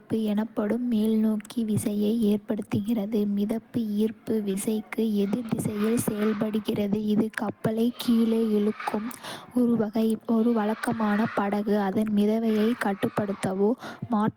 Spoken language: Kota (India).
எனப்படும் மேல்நோக்கி விசையை ஏற்படுத்துகிறது. மிதப்பு ஈர்ப்பு விசைக்கு எதிர் திசையில் செயல்படுகிறது, இது கப்பலை கீழே இழுக்கும். ஒரு வழக்கமான படகு அதன் மிதவையை கட்டுப்படுத்தவோ